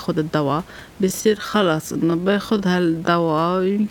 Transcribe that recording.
اخذ الدواء بصير خلص انه باخذ هالدواء ويمكن